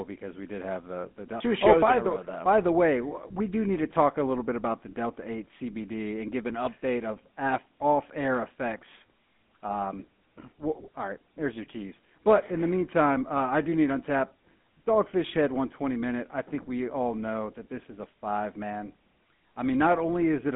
because we did have the the Two oh, shows by in a the, row, though. By the way, we do need to talk a little bit about the Delta Eight CBD and give an update of af- off air effects um, well, all right, there's your tease. But in the meantime, uh, I do need untap Dogfish Head 120 minute. I think we all know that this is a five man. I mean, not only is it